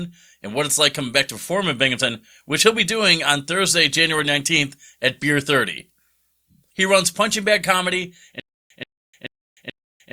and what it's like coming back to perform in Binghamton, which he'll be doing on Thursday, January 19th at Beer 30. He runs punching bag comedy and